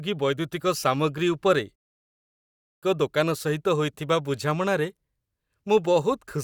ବୈଦ୍ୟୁତିକ ସାମଗ୍ରୀ ଉପରେ ଦୋକାନ ସହିତ ହୋଇଥିବା ବୁଝାମଣାରେ ମୁଁ ବହୁତ